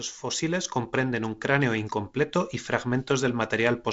fósiles comprenden un cráneo incompleto y fragmentos del material